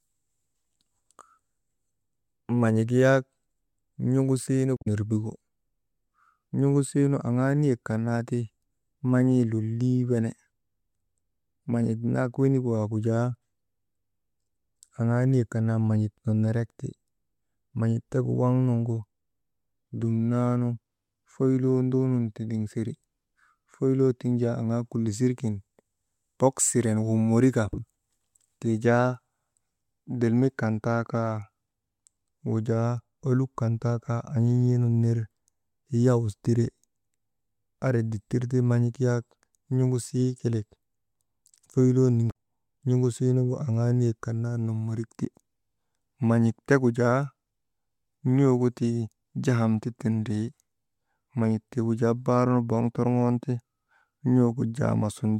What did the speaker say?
Man̰ik yaak n̰uŋusiinugu nirbigu, n̰uŋusiinu aŋaa niyek kan naa ti man̰ii lollii wene. Man̰ik nak wenik waagu jaa aŋaa niyek kan naa man̰ik nonnorek ti, man̰ik tegu waŋ nuŋgu dumnaanu foyloo nduunun tindiŋseri, foyloo tiŋ jaa aŋaa kullisirkin pok siren wonmorika tii jaa dillnik kan taa ka, wujaa oluk kan taa kaa an̰in̰ii nun ner yaw tiri. Andri ditir ti man̰ik yaak n̰uŋusii kelek foyloo niŋser n̰uŋusiinugu aŋaa niyek kan naa nommorik ti. Man̰ik tegu jaa, n̰uugu tii jaham ti tindrii man̰ik tiigu jaa baar nu boŋ torŋooni ti n̰ugu jahama sun